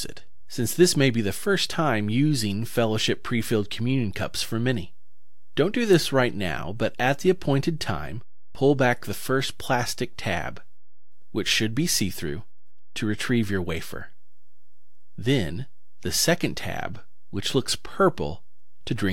it, since this may be the first time using fellowship pre filled communion cups for many. Don't do this right now, but at the appointed time, pull back the first plastic tab, which should be see through, to retrieve your wafer. Then the second tab, which looks purple, to drink